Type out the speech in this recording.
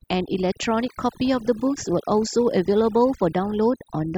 an electronic copy of the books will also available for download on the